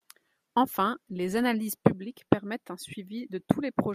Enfin, les analyses publiques permettent un suivi de tous les projets